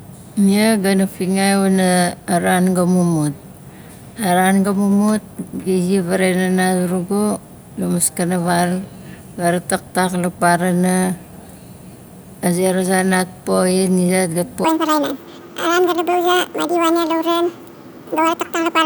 Nia ga na fingai wana a ran ga mumut a ran ga mumut gai ziar varaxai hana zurugu la maskana val ga rataktak la parana a zera zan nat poxin ni zait gat poxin faraxain nan a ran ga laba uza madi wan ya lauran ga wat rataktak la